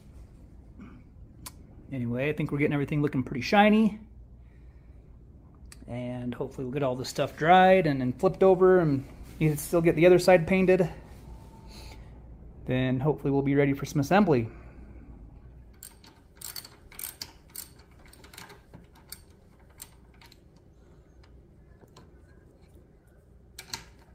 Anyway, I think we're getting everything looking pretty shiny. And hopefully we'll get all this stuff dried and then flipped over and you can still get the other side painted. Then hopefully we'll be ready for some assembly.